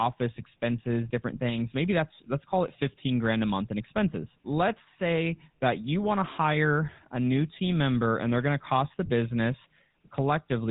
office expenses different things maybe that's let's call it 15 grand a month in expenses let's say that you want to hire a new team member and they're going to cost the business collectively